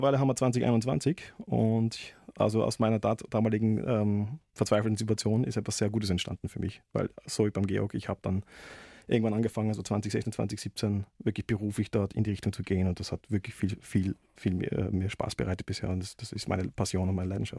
haben wir 2021 und also aus meiner damaligen ähm, verzweifelten Situation ist etwas sehr Gutes entstanden für mich, weil so wie beim Georg, ich habe dann irgendwann angefangen, also 2016, 2017, wirklich beruflich dort in die Richtung zu gehen und das hat wirklich viel, viel, viel mehr, äh, mehr Spaß bereitet bisher und das, das, ist meine Passion und meine Leidenschaft.